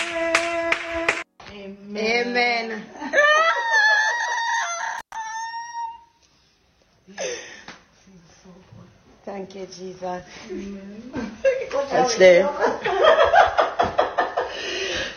Amen. Thank you, Jesus. Amen. That's there